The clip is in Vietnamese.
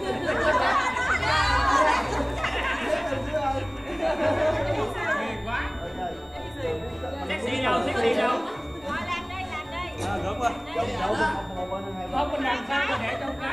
đây quá sexy đâu sexy đâu làm đây làm đây à, đúng rồi đúng đúng không mình làm sao để trong cái